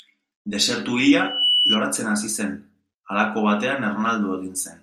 Desertu hila loratzen hasi zen, halako batean ernaldu egin zen.